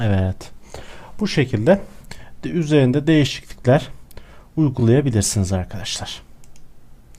Evet. Bu şekilde de üzerinde değişiklikler uygulayabilirsiniz arkadaşlar.